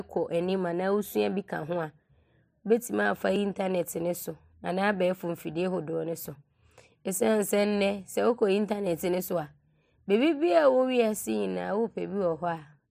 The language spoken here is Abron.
kɔ anim anaa wosua bi ka ho a, wobɛtim aafa intanɛte so anaa abɛɛfo mfidie ahodoɔ ne so esiane sɛ nnɛ sɛ wokɔ intanɛte so a bibibiaa wɔ wiase nyinaa wɔɔpɛ bi wɔ hɔ a,